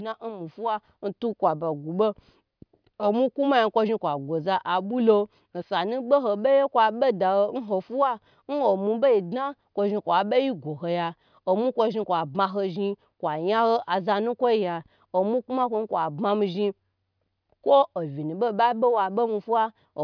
dna mi fwuwa n tukwa ba gwubo omwui kuma ko zhni kwa goza abwulo osanu boho boda ho n wo fwuwa n omwui bodna kozhni kwa boyi goho ya omwui kozhni ko bma hozhni kwanya haza nukoi ya omwui kuma kozhni kwa bmaho zhni ko ovyi nu babo ba ho fwuwa